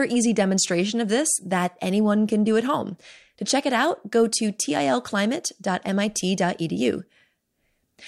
easy demonstration of this that anyone can do at home. To check it out, go to tilclimate.mit.edu.